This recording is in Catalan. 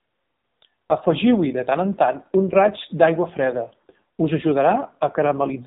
Afegiu-hi de tant en tant un raig d'aigua freda; us ajudarà a caramel·litzar